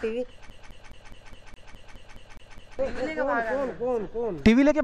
TV लेके